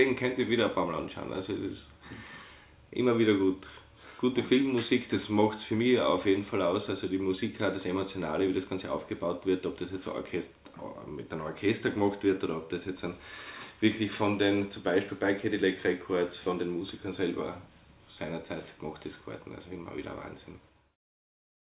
könnte ich wieder ein paar Mal anschauen. Also es ist immer wieder gut gute Filmmusik, das macht es für mich auf jeden Fall aus. Also die Musik hat das Emotionale, wie das Ganze aufgebaut wird, ob das jetzt Orchester, äh, mit einem Orchester gemacht wird oder ob das jetzt ein, wirklich von den, zum Beispiel bei Cadillac Records, von den Musikern selber seinerzeit gemacht ist geworden. Also immer wieder Wahnsinn.